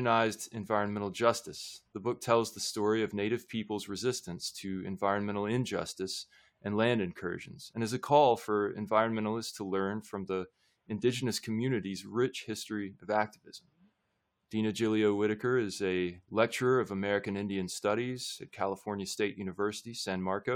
indigenized environmental justice, the book tells the story of Native peoples' resistance to environmental injustice and land incursions, and is a call for environmentalists to learn from the indigenous community's rich history of activism. Dina Gilio Whitaker is a lecturer of American Indian Studies at California State University, San Marcos,